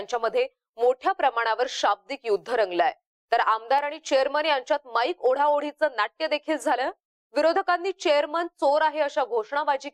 यांच्यामध्ये मोठ्या प्रमाणावर शाब्दिक युद्ध रंगलाय तर आमदार आणि चेअरमन यांच्यात माईक ओढाओढीचं नाट्य देखील झालं विरोधकांनी चेअरमन चोर आहे अशा घोषणाबाजी